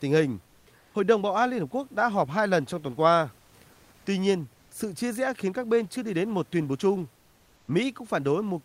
tình hình. Hội đồng Bảo an Liên Hợp Quốc đã họp hai lần trong tuần qua. Tuy nhiên, sự chia rẽ khiến các bên chưa đi đến một tuyên bố chung. Mỹ cũng phản đối một